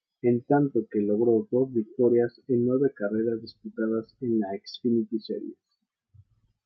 En tanto que logró dos victorias en nueve carreras disputadas en la Xfinity Series.